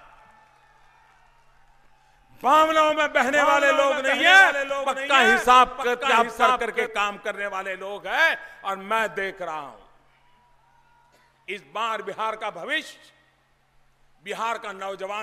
भावनाओं में बहने वाले लोग नहीं है पक्का हिसाब कर, आप कर करके काम करने वाले लोग हैं और मैं देख रहा हूं इस बार बिहार का भविष्य बिहार का नौजवान